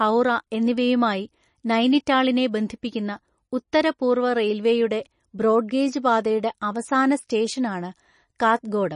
ഹൌറ എന്നിവയുമായി നൈനിറ്റാളിനെ ബന്ധിപ്പിക്കുന്ന ഉത്തരപൂര്‍വ റെയിൽവേയുടെ ബ്രോഡ്ഗേജ് പാതയുടെ അവസാനസ്റ്റേഷനാണ് കാത്ഗോഡം.